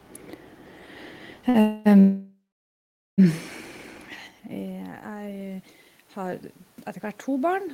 Jeg har etter hvert to barn og er gift og bor i i